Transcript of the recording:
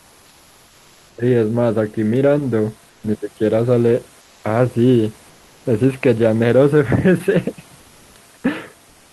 Y es más, aquí mirando, ni siquiera sale. Ah, sí. Ese es que Llaneros FC.